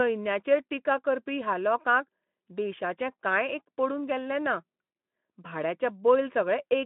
सैन्याचेर टिका करपी ह्या लोकांक देशाचें कांय एक पडून गेल्लें ना. भाड्याचे बैल सगळे